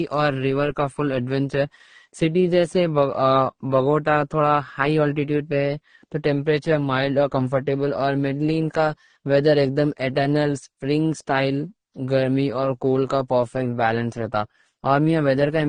اور ریور کا فل ایڈونچر ہے۔ سٹی جیسے بگوٹا تھوڑا ہائی آلٹیٹیوٹ پہ ہے، تو ٹیمپریچر مائلڈ اور کمفورٹیبل۔ اور میڈلین کا ویڈر ایک دم ایٹرنل سپرنگ سٹائل، گرمی اور کول کا پرفیکٹ بیلنس رہتا۔ میہ ویڈر کا